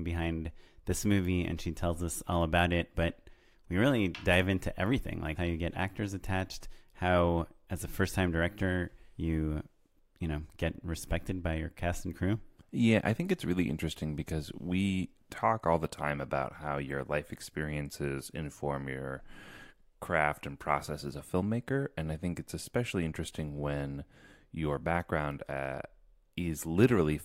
behind this movie and she tells us all about it. But we really dive into everything like how you get actors attached, how, as a first time director, you, you know, get respected by your cast and crew. Yeah, I think it's really interesting because we talk all the time about how your life experiences inform your craft and process as a filmmaker. And I think it's especially interesting when your background uh, is literally